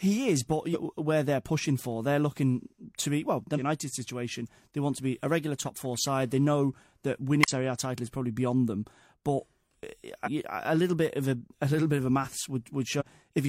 He is, but at where they're pushing for. They're looking to be, well, they're United's situation. They want to be a regular top four side. They know that winning Serie A title is probably beyond them. But eh, a little bit of a, a little bit of a maths would, would show if he's